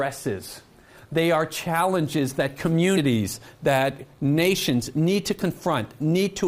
stresses they are challenges that communities, that nations need to confront, need to